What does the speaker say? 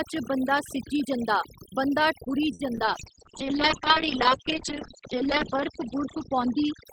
च बंदा सिज्जी जंदा बंदा ठूरी जंदा जेल्लै प्हाड़ी लाकै च जेल्लै बर्फ बुर्फ पौंदी